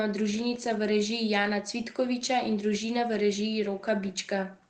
Družinica v režiji Jana Cvitkoviča in Družina v režiji Roka Bička.